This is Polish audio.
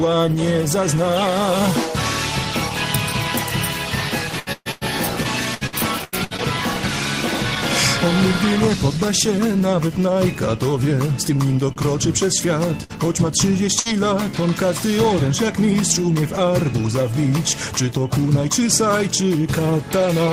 nie zazna On nigdy nie podda się, nawet najkatowie Z tym nim dokroczy przez świat, choć ma 30 lat On każdy oręż jak mistrz umie w arbu zawbić Czy to kunaj, czy saj, czy katana